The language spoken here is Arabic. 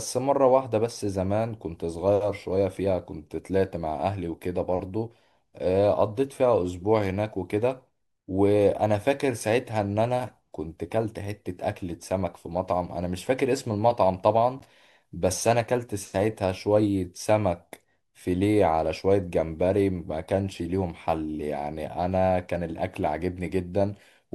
مرة واحدة بس زمان كنت صغير شوية فيها كنت طلعت مع أهلي وكده برضو آه، قضيت فيها أسبوع هناك وكده وأنا فاكر ساعتها إن أنا كنت كلت حتة أكلة سمك في مطعم أنا مش فاكر اسم المطعم طبعا بس أنا كلت ساعتها شوية سمك فيليه على شوية جمبري ما كانش ليهم حل يعني أنا كان الأكل عجبني جدا